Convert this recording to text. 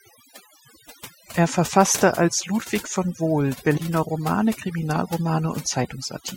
Er verfasste als "Ludwig von Wohl" Berliner Romane, Kriminalromane und Zeitungsartikel.